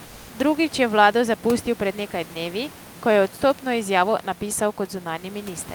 Drugič je vlado zapustil pred nekaj dnevi, ko je odstopno izjavo napisal kot zunanji minister.